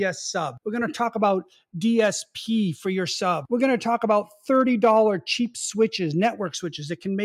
sub. We're going to talk about DSP for your sub. We're going to talk about $30 cheap switches, network switches that can